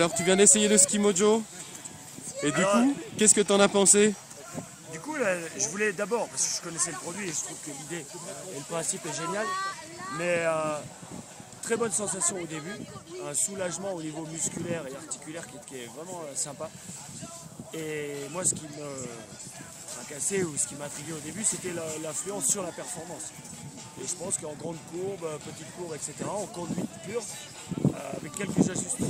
Alors tu viens d'essayer le ski mojo. Et du coup, qu'est-ce que tu en as pensé Du coup, je voulais d'abord, parce que je connaissais le produit et je trouve que l'idée et euh, le principe est génial. Mais euh, très bonne sensation au début, un soulagement au niveau musculaire et articulaire qui, est vraiment euh, sympa. Et moi, ce qui me cassé ou ce qui m'intriguait au début, c'était l'influence sur la performance. Et je pense qu'en grande courbe, euh, petite courbe, etc., en conduite pure, euh, avec quelques ajustements,